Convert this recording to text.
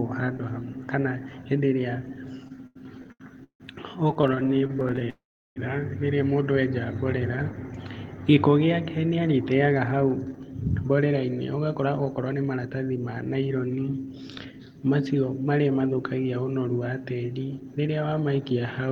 handũ hamwe kana hĩndĩ ĩrĩa okorwo nĩ mborera rĩrĩ mundũ enja mborera, gĩko ĩake nĩ arĩtega hau mborera-inĩ, ũgakora okorwo nĩ maratathi ma naironi macio marĩ mahukagia ũnoru wa tĩrĩ, rĩrĩa wamaikia hau